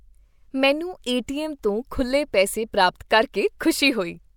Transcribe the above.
ਮੈਨੂੰ ਏ.ਟੀ.ਐੱਮ. ਤੋਂ ਖੁੱਲੇ ਪੈਸੇ ਪ੍ਰਾਪਤ ਕਰਕੇ ਖੁਸ਼ੀ ਹੋਈ।